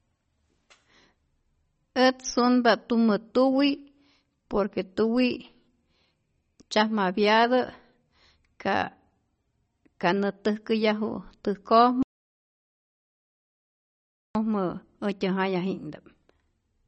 Ät sunpa't tumä tuwi', por que tuwi' tzyajmapyatä ka' ka nä täjkäyaju täjkojmä tza'mojmä äjtyä jaya'ji'nhta'p.